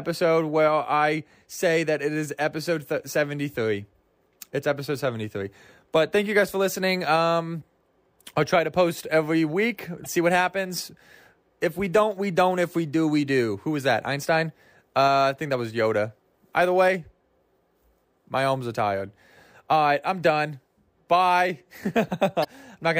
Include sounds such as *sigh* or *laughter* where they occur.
episode where I say that it is episode th- 73. It's episode 73. But thank you guys for listening. Um, I'll try to post every week. Let's see what happens. If we don't, we don't. If we do, we do. Who was that? Einstein? Uh, I think that was Yoda. Either way, my arms are tired. All right, I'm done. Bye. *laughs* I'm not going